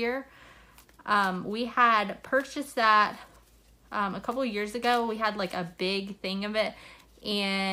year. Um, we had purchased that um, a couple years ago. We had like a big thing of it. And